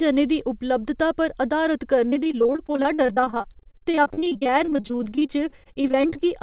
जने दी उपलब्धता पर अधारत करने दी लोड़ कोला डरदा हा ते अपनी गैर मजूदगी च इवेंट गी